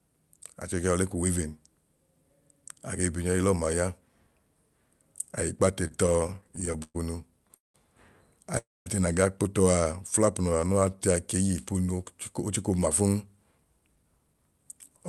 achohi ge họọ le k'uwivin age bi nyọi lọọma ya, ai kp'ate tọọ iyọbunu, ate na gaa kpo tọọ a flap noo yaa nua atea kei y'ipunu chiko ochiko mafun,